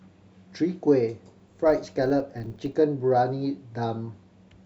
Chwee Kueh Fried Scallop and Chicken Briyani Dum